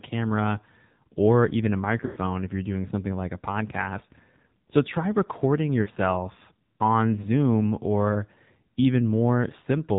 camera or even a microphone if you're doing something like a podcast. So try recording yourself on Zoom or even more simple